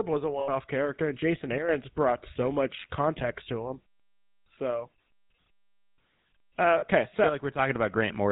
was a one-off character, and Jason Aaron's brought so much context to him. So, uh, okay, so like we're talking about Grant